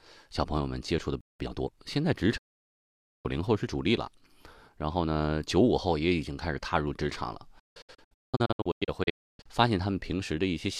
小朋友们接触的比较多。现在职场零后是主力了，然后呢九五后也已经开始踏入职场了，然后呢我也会发现他们平时的一些